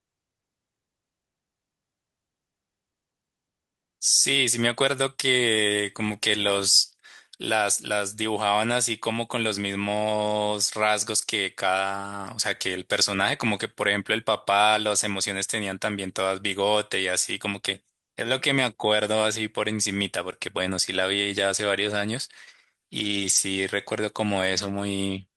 Sí, sí me acuerdo que como que los las las dibujaban así como con los mismos rasgos que cada, o sea, que el personaje, como que por ejemplo el papá, las emociones tenían también todas bigote y así como que es lo que me acuerdo así por encimita, porque bueno, sí la vi ya hace varios años y sí recuerdo como eso muy